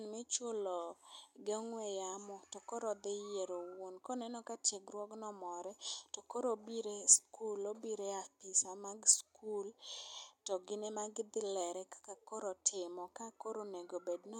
michulo gong'we yamo tokoro odhi yiero owuon. Koneno ka tiegruogno omore, to koro obire skul obire apise mag skul to gin ema gidhi lere kaka koro otimo ka koro onego obed ni